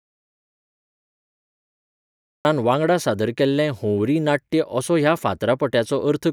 वांगडा सादर केल्लें होंवरी नाट्य असो ह्या फातरापट्याचो अर्थ